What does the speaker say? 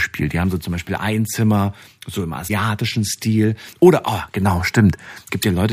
gespielt. Die haben so zum Beispiel ein Zimmer, so im asiatischen Stil. Oder, oh, genau, stimmt. Gibt ja Leute,